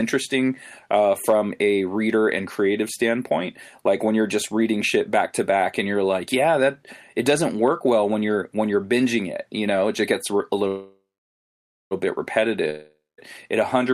interesting uh, from a reader and creative standpoint. Like when you're just reading shit back to back, and you're like, yeah, that it doesn't work well when you're when you're binging it. You know, it just gets re- a little bit repetitive, it